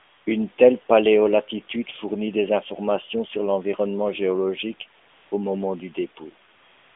Une telle paléolatitude fournit des informations sur l'environnement géologique, au moment du dépôt.